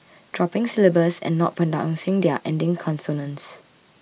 dropping syllables and not pronouncing their ending consonants